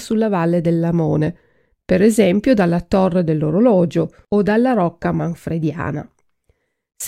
sulla valle del Lamone, per esempio dalla torre dell'orologio o dalla rocca manfrediana. Se